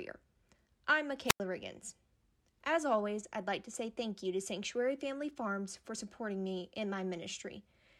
I'm Michaela Riggins. As always, I'd like to say thank you to Sanctuary Family Farms for supporting me in my ministry.